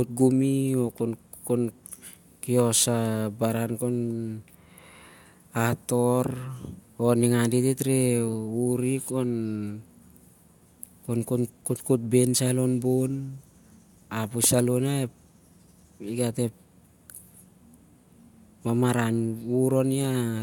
gumi o- khon kios a baran khon ator o- ningan dit reh wuvuri khon kho't bhen sai lon bon, api saloh igat ep mamaran wur- on. Ningan dit reh khot toh baran liklik na ding, ep gumi o- khot kios a baran khon ator o ningan dit reh wuvuri khon kho'tkho't bhen sai lon bon, api salah na na ep mamaran wur oni- a-